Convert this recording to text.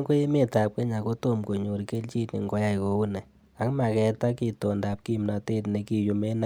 ko emetab kenya kotom konyor kelchin ingoyai kouni, ak maget ak itondab kimnotet nekiyumen